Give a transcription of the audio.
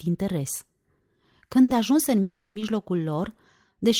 interes. Când ajunse în mijlocul lor, deși